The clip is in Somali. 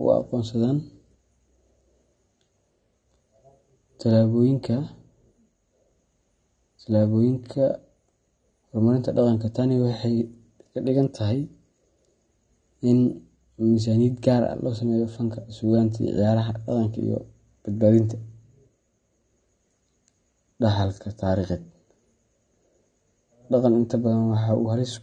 horumarinta dhaqanka. Tani waxay ka dhigan tahay in miisaaniyad gaar ah loo sameeyo fanka, suugaanta, ciyaaraha dhaqanka, iyo badbaadinta dhaxalka taariikheed. Dhaqanka inta badan waxa uu halis